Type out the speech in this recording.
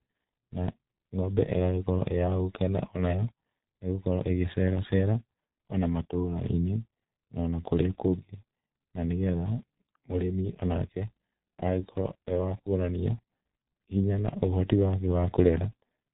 , na ngombe ĩgagĩkorwo ĩyagũkena onayo nĩgũkorwo ĩgĩceracera ona matũra-inĩ na ona kũrĩa kũngĩ, na nĩgetha mũrĩmi onake agakorwo wa kuonania, hinya na ũhoti wake wa kũrera